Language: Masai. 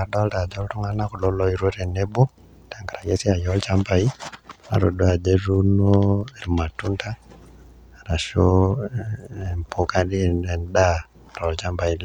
kadolita ajo iltung'anak kulo looetuo tenebo tenakaraki esiaai olchambai atoduaa ajo etuuno irmatunda arashu mpuk, endaa